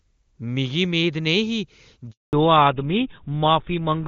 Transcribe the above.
मिगी मेद नेईं ही ओह् आदमी माफी